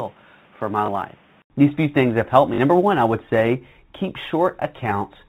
for my life? These few things have helped me. Number one, I would say keep short accounts